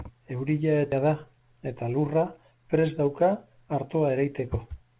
Euria etorri da eta lurra prest dauka artoa ereiteko.